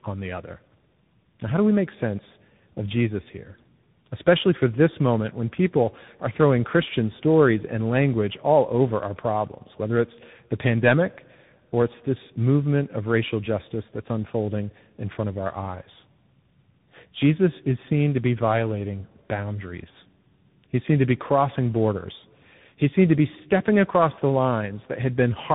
on the other. Now, how do we make sense of Jesus here? Especially for this moment when people are throwing Christian stories and language all over our problems, whether it's the pandemic or it's this movement of racial justice that's unfolding in front of our eyes. Jesus is seen to be violating boundaries. He's seen to be crossing borders. He's seen to be stepping across the lines that had been